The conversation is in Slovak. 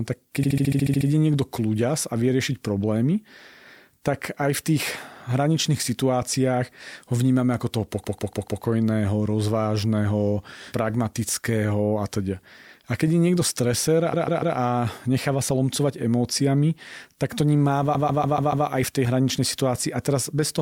tak keď je niekto kľúďas a vie riešiť problémy, tak aj v tých hraničných situáciách ho vnímame ako toho pokojného, rozvážneho, pragmatického a teda. A keď je niekto streser a necháva sa lomcovať emóciami, tak to ním máva aj v tej hraničnej situácii. A teraz bez